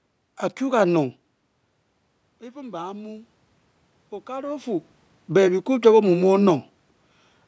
a-ti ng kyikit eyen kparan, bonyam boojwan o, aarwoma-kyi u kanong eren ba mu okakara a-fu, be byi-kujwap omu mu onong